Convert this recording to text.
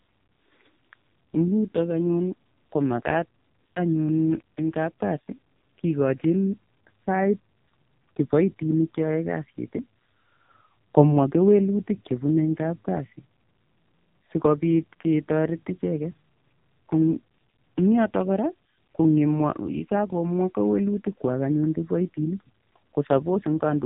Eng yutok anyun eng kapkazi komakat kikochin saiit kiboitinik cheoeii kazit Ii komwaa kewelutik chebunee ichek eng kapkazi sikopiit kotoret ichek